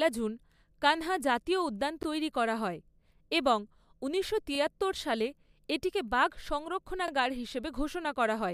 June Kanha জাতীয় উদ্যান তৈরি করা হয় এবং ঊনিশশো তিয়াত্তর সালে এটিকে বাঘ সংরক্ষণাগার হিসেবে ঘোষণা করা হয়।